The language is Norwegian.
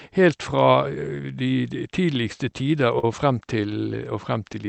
Helt fra de de tidligste tider og frem til og frem til i